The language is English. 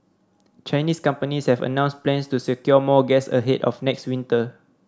Chinese companies have announced plans to secure more gas ahead of next winter